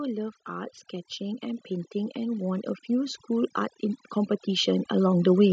art sketching and painting and won a few school art in competition along the way